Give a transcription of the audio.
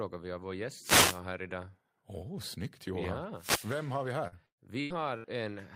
frågar vi av vår gäst som vi har här idag. Åh, oh, snyggt Johan. Ja. Vem har vi här? Vi har en